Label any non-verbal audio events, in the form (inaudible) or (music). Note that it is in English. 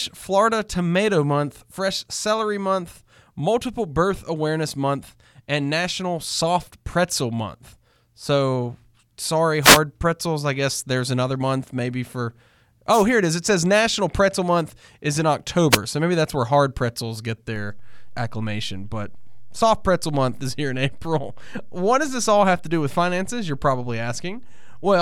Florida Tomato Month, Fresh Celery Month, Multiple Birth Awareness Month, and National Soft Pretzel Month. So, sorry, hard pretzels. I guess there's another month maybe for. Oh, here it is. It says National Pretzel Month is in October. So maybe that's where hard pretzels get their acclamation. But soft pretzel month is here in (laughs) April. What does this all have to do with finances? You're probably asking.